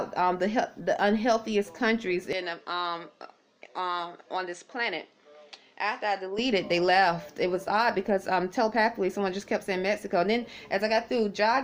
um the the unhealthiest countries in um um uh, on this planet after I deleted, they left. It was odd because um, telepathically someone just kept saying Mexico. And then as I got through jogging